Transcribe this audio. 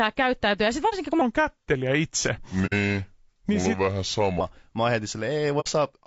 käyttäytyä. Ja sitten varsinkin, kun mä oon kättelijä itse. Niin, niin on sit... vähän sama. Mä oon heti silleen, ei, what's up?